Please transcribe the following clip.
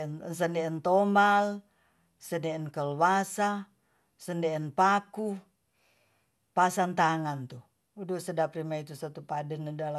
empeen sendeen tomal sendeen keluasa sendeen paku pasan tangan tu udu sedap rimai tu satu paden